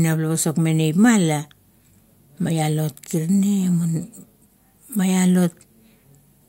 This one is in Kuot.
pasokmeng neipma la maialot kirinim, mialot